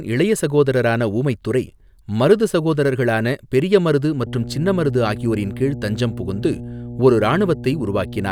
இளைய சகோதரரான ஊமைத்துரை, மருது சகோதரர்களான பெரிய மருது மற்றும் சின்னமருது ஆகியோரின் கீழ் தஞ்சம் புகுந்து ஒரு இராணுவத்தை உருவாக்கினார்.